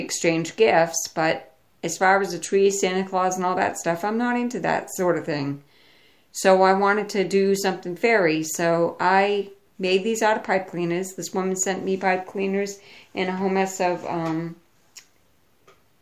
exchange gifts. But as far as the tree, Santa Claus, and all that stuff, I'm not into that sort of thing. So I wanted to do something fairy. So I made these out of pipe cleaners. This woman sent me pipe cleaners and a whole mess of um,